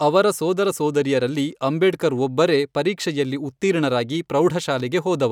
ಅವರ ಸೋದರ ಸೋದರಿಯರಲ್ಲಿ ಅಂಬೇಡ್ಕರ್ ಒಬ್ಬರೇ ಪರೀಕ್ಷೆಯಲ್ಲಿ ಉತ್ತೀರ್ಣರಾಗಿ ಪ್ರೌಢಶಾಲೆಗೆ ಹೋದವರು.